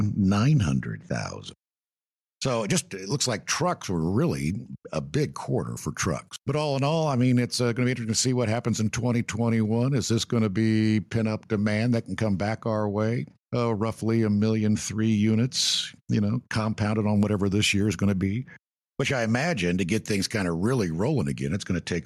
900,000. So it just it looks like trucks were really a big quarter for trucks. But all in all, I mean, it's uh, going to be interesting to see what happens in 2021. Is this going to be pin up demand that can come back our way? Uh, roughly a million three units, you know, compounded on whatever this year is going to be. Which I imagine to get things kind of really rolling again, it's going to take